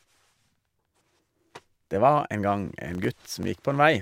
Det var en gang en gutt som gikk på en vei.